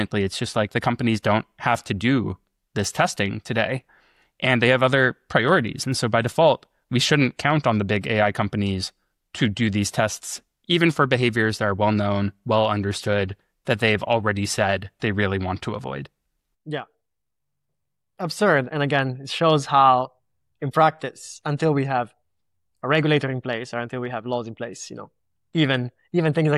it's just like the companies don't have to do this testing today and they have other priorities. And so by default, we shouldn't count on the big AI companies to do these tests, even for behaviors that are well known, well understood, that they've already said they really want to avoid. Yeah. Absurd. And again, it shows how, in practice, until we have a regulator in place or until we have laws in place, you know, even even things that